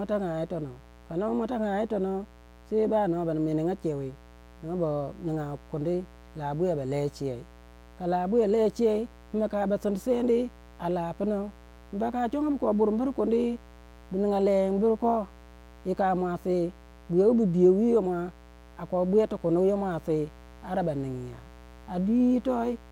muatanga yi tonoh ka noh muatanga yi tonah sei noh ba noh ba menenga chewi noh ba menenga kundi labuya ba le chei, ka labuta le chei puma ka ba sinsendi a lah pumau imbaka chongou bu ko burbir kundi bu ninga lengyi bur koh yika muasi buya wu bu biyowi muasi a ko buyati kundi muasi ara ba ninya a dwi yitoh